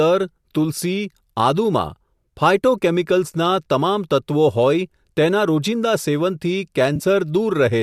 હળદર, તુલસી, આદુમાં, ફાયટોકેમિકલ્સના, તમામ તત્ત્વો હોઇ, તેના રોજિંદા સેવનથી, કેન્સર દૂર રહે